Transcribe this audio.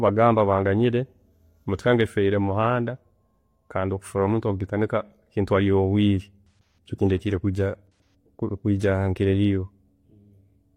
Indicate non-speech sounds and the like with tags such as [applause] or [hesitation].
kubagambira banganyire, emotoka yange efweeriire mumuhanda, kandi kufuna omuntu owokugikanika kintwariire obwiire, nikyo kindetiire [hesitation] kwiija nkereriirwe.